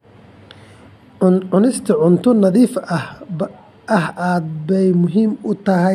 Cunista cunto nadiif ah aad bay muhiim u tahay.